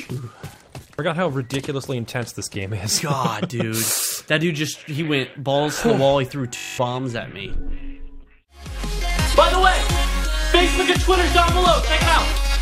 Forgot how ridiculously intense this game is. God, dude. That dude just, he went balls to the wall. He threw two bombs at me. By the way, Facebook and Twitter's down below. Check it